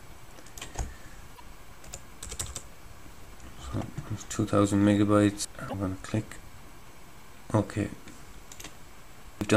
So, 2000 megabytes and I'm going to click OK. We've